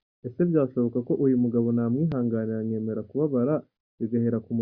Ese byashoboka ko uyu mugabo namwihanganira nkemera kubabara bigahera ku